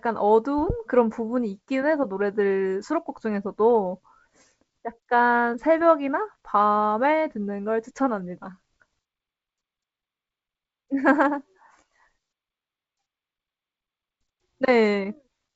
약간 어두운 그런 부분이 있긴 해서 노래들 수록곡 중에서도 약간 새벽이나 밤에 듣는 걸 추천합니다. 네.